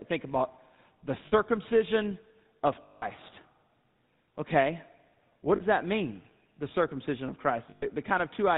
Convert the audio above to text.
think about the circumcision of Christ. Okay, what does that mean? the circumcision of Christ. the, the kind of two